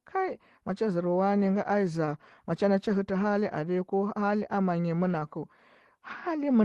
kai, ai macha zɚr wane ngɚ ai za macha nacha hɚtɚ hali adanyi ko hali amanyi, mɚnakɚu hali